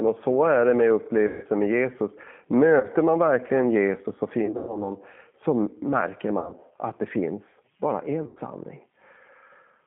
och så är det med upplevelsen med Jesus. Möter man verkligen Jesus och finner honom så märker man att det finns bara en sanning.